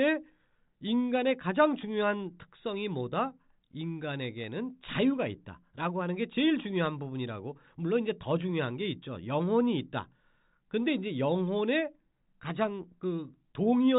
인간의 가장 중요한 특성이 뭐다? 인간에게는 자유가 있다라고 하는 게 제일 중요한 부분이라고. 물론 이제 더 중요한 게 있죠. 영혼이 있다. 근데 이제 영혼의 가장 그 동의어나